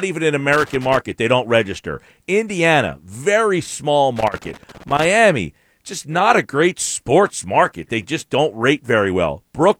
even an American market. They don't register. Indiana, very small market. Miami, just not a great sports market. They just don't rate very well. Brooklyn,